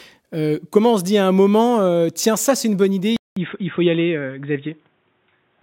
euh, comment on se dit à un moment, euh, tiens, ça c'est une bonne idée, il, faut y aller, euh, Xavier